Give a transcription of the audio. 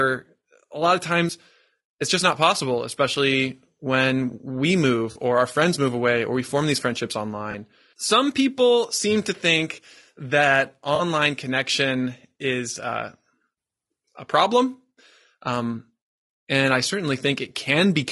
A lot of times it's just not possible, especially when we move or our friends move away or we form these friendships online. Some people seem to think that online connection is uh, a problem. Um, and I certainly think it can